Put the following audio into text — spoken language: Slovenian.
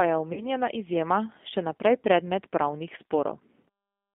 pa je omenjena izjema še naprej predmet pravnih sporov.